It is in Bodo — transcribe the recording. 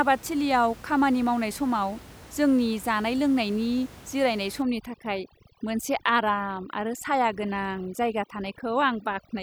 आबादथिलियाव खामानि मावनाय समाव जोंनि जानाय लोंनायनि जिरायनाय समनि थाखाय मोनसे आराम आरो सायागोनां जायगा थानायखौ आं बाख्नायो।